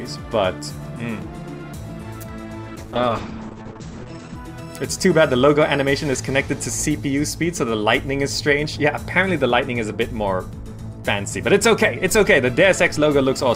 but... Mm, uh, it's too bad the logo animation is connected to CPU speed, so the lightning is strange. Yeah, apparently the lightning is a bit more fancy, but it's okay, it's okay. The Deus Ex logo looks